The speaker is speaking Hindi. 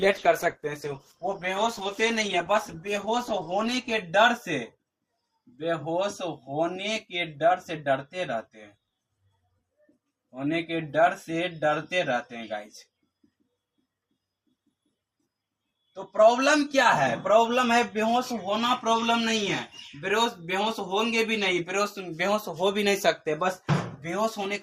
रिलेट कर सकते हैं वो बेहोश होते नहीं है बस बेहोश होने के डर से बेहोश होने के डर से डरते रहते हैं होने के डर से डरते रहते हैं गाइज तो प्रॉब्लम क्या है प्रॉब्लम हाँ। है बेहोश होना प्रॉब्लम नहीं है बेहोश बेहोश होंगे भी नहीं बेहोश बेहोश हो भी नहीं सकते बस बेहोश होने